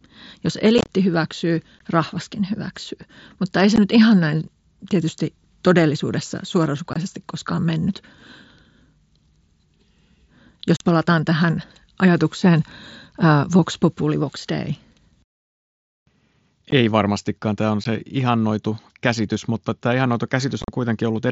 Jos eliitti hyväksyy, rahvaskin hyväksyy. Mutta ei se nyt ihan näin tietysti todellisuudessa suorasukaisesti koskaan mennyt jos palataan tähän ajatukseen äh, Vox Populi Vox Dei? Ei varmastikaan. Tämä on se ihannoitu käsitys, mutta tämä ihannoitu käsitys on kuitenkin ollut